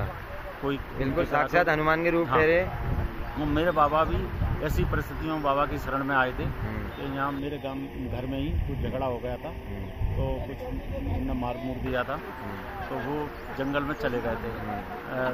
कोई बिल्कुल साक्षात हनुमान के रूप मेरे बाबा भी ऐसी परिस्थितियों में बाबा की शरण में आए थे कि हम्म। तो यहाँ मेरे गांव घर में ही कुछ झगड़ा हो गया था हम्म। तो कुछ हमने मार मूर दिया था हम्म। तो वो जंगल में चले गए थे